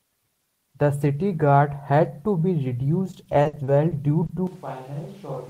The city guard had to be reduced as well due to finance shortages.